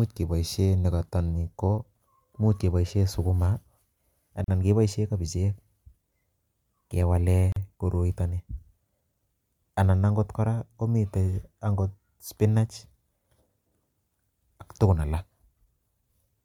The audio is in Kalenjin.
keboishien nekotoo ni koimuch keboishien sukuma anan ko kebichek, kewalen koroito nii. Anan okot kora komiten angot spinach ak tugun alak